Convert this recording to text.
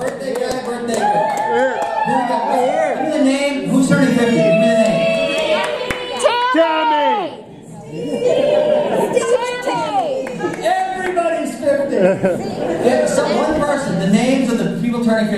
yeah, so one person, the names of the people turning